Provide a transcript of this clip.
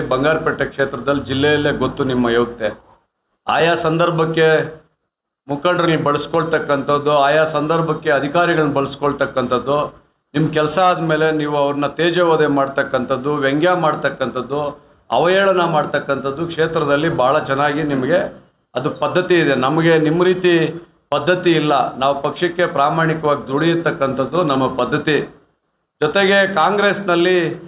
ಬಂಗಾರಪೇಟೆ ಕ್ಷೇತ್ರದಲ್ಲಿ ಜಿಲ್ಲೆಯಲ್ಲೇ ಗೊತ್ತು ನಿಮ್ಮ ಯೋಗ್ಯತೆ ಆಯಾ ಸಂದರ್ಭಕ್ಕೆ ಮುಖಂಡರಲ್ಲಿ ಬಳಸ್ಕೊಳ್ತಕ್ಕಂಥದ್ದು ಆಯಾ ಸಂದರ್ಭಕ್ಕೆ ಅಧಿಕಾರಿಗಳನ್ನ ಬಳಸ್ಕೊಳ್ತಕ್ಕಂಥದ್ದು ನಿಮ್ಮ ಕೆಲಸ ಆದಮೇಲೆ ನೀವು ಅವ್ರನ್ನ ತೇಜವೋದೆ ಮಾಡ್ತಕ್ಕಂಥದ್ದು ವ್ಯಂಗ್ಯ ಮಾಡ್ತಕ್ಕಂಥದ್ದು ಅವಹೇಳನ ಮಾಡ್ತಕ್ಕಂಥದ್ದು ಕ್ಷೇತ್ರದಲ್ಲಿ ಭಾಳ ಚೆನ್ನಾಗಿ ನಿಮಗೆ ಅದು ಪದ್ಧತಿ ಇದೆ ನಮಗೆ ನಿಮ್ಮ ರೀತಿ ಪದ್ಧತಿ ಇಲ್ಲ ನಾವು ಪಕ್ಷಕ್ಕೆ ಪ್ರಾಮಾಣಿಕವಾಗಿ ದುಡಿಯತಕ್ಕಂಥದ್ದು ನಮ್ಮ ಪದ್ಧತಿ ಜೊತೆಗೆ ಕಾಂಗ್ರೆಸ್ನಲ್ಲಿ